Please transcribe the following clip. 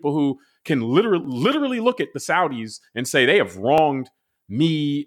who can literally literally look at the Saudis and say they have wronged me